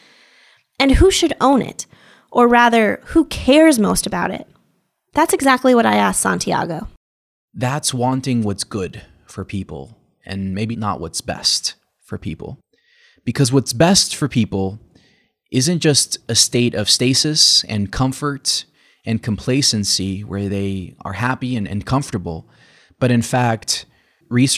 And who should own it? Or rather, who cares most about it? That's exactly what I asked Santiago. That's wanting what's good for people and maybe not what's best for people. Because what's best for people isn't just a state of stasis and comfort and complacency where they are happy and, and comfortable, but in fact, research